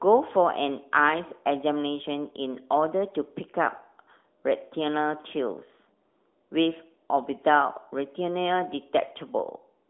go for an eyes examination in order to pick up retinal tears with or without retinal detachment